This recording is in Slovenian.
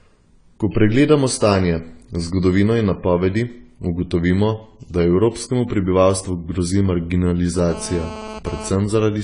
Ko pregledamo stanje, zgodovino in napovedi, ugotovimo, da evropskemu prebivalstvu grozi marginalizacija, predvsem zaradi